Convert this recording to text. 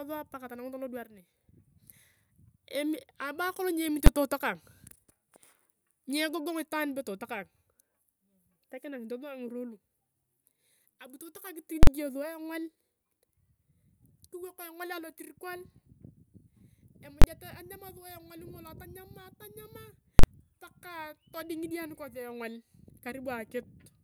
sua paka atananguneta lodwar ne. anibo kerai kolong nyiemite totokang nyiegogong itaan be totokang pe kinangit sua ngirwa lu abu totokang kitojio sua engol kiwok engol alotirikwel atanyama sua engol ngolo atanyama paka toding idia nikosi engol karibu akiut.